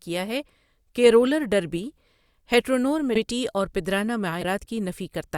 کیا ہے کہ رولر ڈربی ہیٹرونورمیٹیوٹی اور پدرانہ معیارات کی نفی کرتا